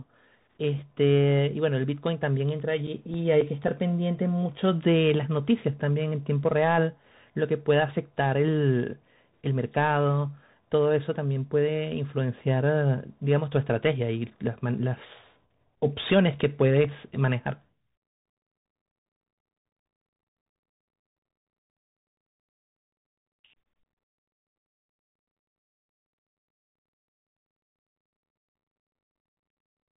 Este, y bueno, el Bitcoin también entra allí y hay que estar pendiente mucho de las noticias también en tiempo real, lo que pueda afectar el, el mercado, todo eso también puede influenciar, eh, digamos, tu estrategia y las, man- las opciones que puedes manejar.